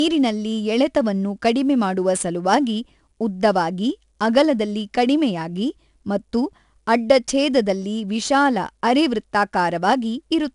ನೀರಿನಲ್ಲಿ ಎಳೆತವನ್ನು ಕಡಿಮೆ ಮಾಡುವ ಸಲುವಾಗಿ ಉದ್ದವಾಗಿ, ಅಗಲದಲ್ಲಿ ಕಡಿಮೆಯಾಗಿ ಮತ್ತು ಅಡ್ಡ-ಛೇದದಲ್ಲಿ ವಿಶಾಲ ಅರೆ-ವೃತ್ತಾಕಾರವಾಗಿ